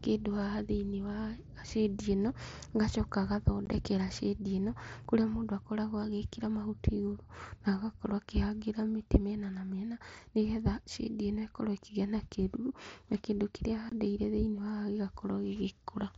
kĩndũ haha thĩinĩ wa shade ĩno agacoka agathondekera shade ĩno, kũrĩa mũndũ akoragwo agĩĩkĩra mahuti igũrũ, na agakorwo akĩhangĩra mĩtĩ mĩena na mĩena, nĩgetha shade ĩno ĩkorwo ĩkĩgĩa na kĩruru, na kĩndũ kĩrĩa ahandĩire thĩinĩ wayo gĩgakorwo gĩgĩkũra.